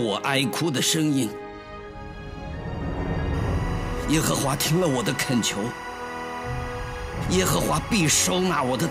我哀哭的声音，耶和华听了我的恳求，耶和华必收纳我的